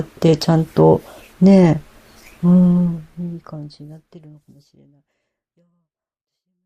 って、ちゃんと、ねうん、いい感じになってるのかもしれない。いやー、私でも